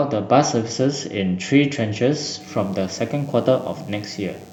the bus services in three tranches from the second quarter of next year